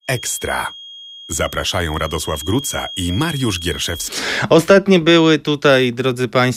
ekstra. Zapraszają Radosław Gruca i Mariusz Gierszewski. Ostatnie były tutaj, drodzy